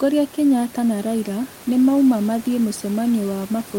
Kenyatta na Raila nĩmaũma mathĩe mũcemanĩo wa